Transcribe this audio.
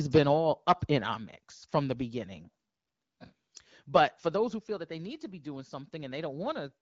been all up in our mix from the beginning. But for those who feel that they need to be doing something and they don't want to